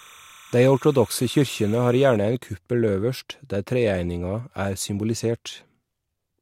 Dei ortodokse kyrkjene har gjerne ein kuppel øverst, der treeininga er symbolisert.